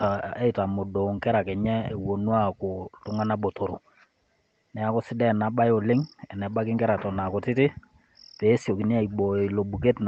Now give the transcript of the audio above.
ataa, aitamodoo inkera kenya ewuonu aaku iltung'ana botoro. Neaku sidai ena bae oleng tenebaki inkera eton a kutiti peesiokini aibooyo ilo buket